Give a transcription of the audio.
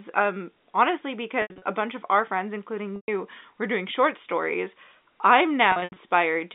um honestly because a bunch of our friends including you were doing short stories I'm now inspired